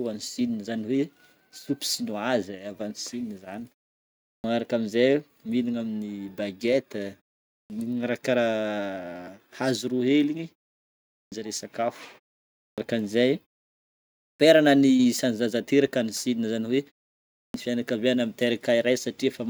any Chine zany hoe soupe chinoise avy any Chine zany, magnaraka am'zay, mihinagna amin'ny baguette mihinana raha karaha hazo roa hely igny hinanan'jare sakafo, magnaraka an'izay iferana ny isan'ny zaza hateraka an'ny Chine zany hoe fianakaviana miteraka ray satria efa